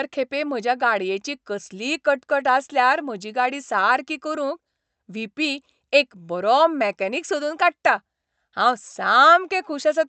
खेपे म्हज्या गाडयेची कसलीय कटकट आसल्यार म्हजी गाडी सारकी करूंक व्ही. पी. एक बरो मेकॅनीक सोदून काडटा. हांव सामकें खूश आसां